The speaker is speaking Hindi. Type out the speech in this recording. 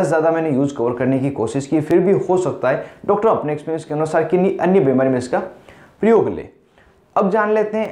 से ज़्यादा मैंने यूज़ कवर करने की कोशिश की फिर भी हो सकता है डॉक्टर अपने एक्सपीरियंस के अनुसार किन्नी अन्य बीमारी में इसका प्रयोग ले अब जान लेते हैं